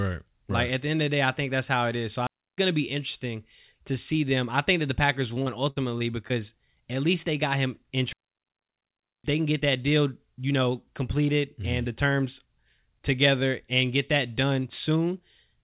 Right. Right. Like at the end of the day, I think that's how it is. So I, going to be interesting to see them. I think that the Packers won ultimately because at least they got him in they can get that deal, you know, completed mm-hmm. and the terms together and get that done soon,